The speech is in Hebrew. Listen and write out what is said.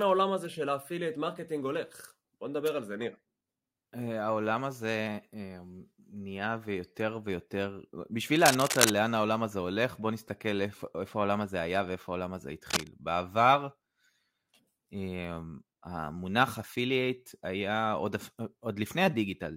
העולם הזה של האפילייט מרקטינג הולך? בוא נדבר על זה, ניר. אה, העולם הזה אה, נהיה ויותר ויותר, בשביל לענות על לאן העולם הזה הולך, בוא נסתכל איפה, איפה העולם הזה היה ואיפה העולם הזה התחיל. בעבר, אמ, המונח אפילייט היה עוד, עוד לפני הדיגיטל,